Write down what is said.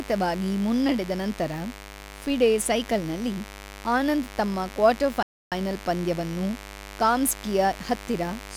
ಮುಂಚಿತವಾಗಿ ಮುನ್ನಡೆದ ನಂತರ, ಫಿಡೆ ಸೈಕಲ್‌ನಲ್ಲಿ, ಆನಂದ್ ತಮ್ಮ ಕ್ವಾರ್ಟರ್‌ಫೈನಲ್ ಪಂದ್ಯವನ್ನು ಕಾಮ್‌ಸ್ಕಿಯ ಹತ್ತಿರ